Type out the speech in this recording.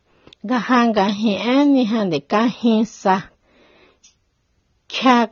nga ja ngají'énijande kajin sa kjia